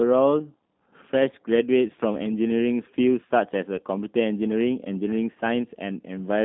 overall fresh graduates from engineering fields such as a computer engineering engineering science and